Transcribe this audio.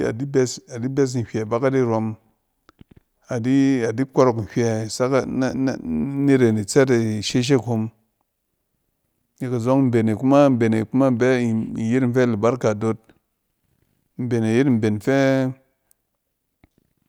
bɛes ni nhywɛ bakat irɔm, adi-adi kɔrɔk nhywɛ sak an-n-niren itsal ishɛshɛk hom. Nek azɔng mbene kuma, mbene kuma in bɛ, in yet in fɛ albarka dot mbene yet mben fɛ